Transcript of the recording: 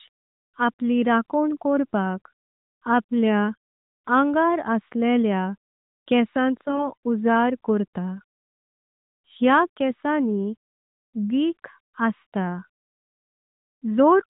आपली रखणण करपाक आपल्या आंगार। असलेल्या केंसाचो उजार करता हेया केंसाणिं। विक्क आस्ता जोर